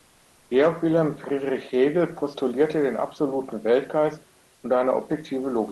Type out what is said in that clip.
Georg Wilhelm Friedrich Hegel postulierte den absoluten Weltgeist und eine objektive Logik.